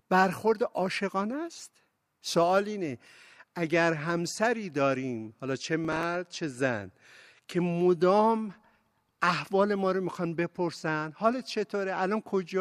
برخورد عاشقانه است سوال اینه اگر همسری داریم حالا چه مرد چه زن که مدام احوال ما رو میخوان بپرسن حالا چطوره الان کجایی